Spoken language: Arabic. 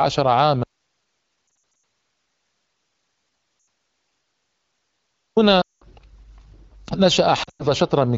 عشر عاما نشأ حفظ شطرا من